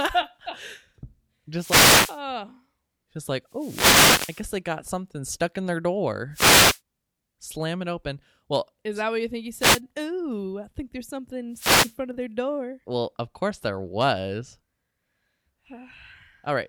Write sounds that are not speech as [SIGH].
[LAUGHS] just like, oh, just like, oh, I guess they got something stuck in their door. Slam it open. Well, is that what you think he said? Ooh, I think there's something stuck in front of their door. Well, of course there was. [SIGHS] All right,